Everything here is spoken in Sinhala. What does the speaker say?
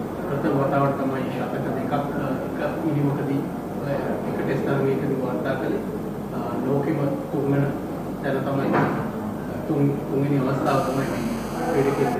වතාවට තමයි ශතක දෙකක් එක ඉනිමකදී එක ටෙස්ට් අනුවේකදී වාර්තා කළේ ලෝකෙම තුන්වන තැන තමයි තුන් තුන්වෙනි අවස්ථාව තමයි මේ ක්‍රීඩකයන්